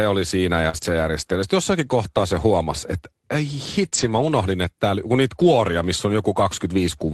oli siinä ja se järjestelijä. Sitten jossakin kohtaa se huomasi, että ei hitsi, mä unohdin, että täällä, kun niitä kuoria, missä on joku 25 kuvaa